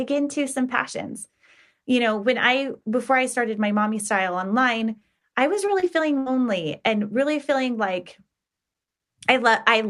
dig into some passions. You know, when I, before I started my mommy style online, I was really feeling lonely and really feeling like I love I